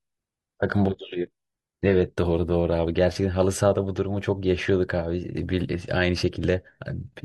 Takım bozuluyor. Evet doğru doğru abi. Gerçekten halı sahada bu durumu çok yaşıyorduk abi. Bir, aynı şekilde